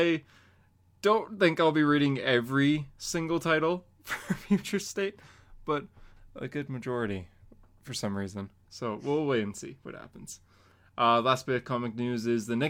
I don't think I'll be reading every single title for future state, but a good majority for some reason. So we'll wait and see what happens. Uh, last bit of comic news is the next